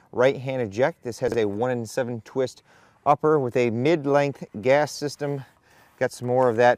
right hand eject. This has a one in seven twist upper with a mid-length gas system. Got some more of that